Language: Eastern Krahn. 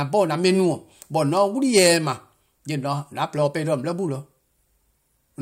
:an 'bhorn-a :an mu-eh no, but :mor :on se 'wli-eh 'ble :an :porluh se-dih 'pehn 'i 'de :on 'bli 'gbu. :an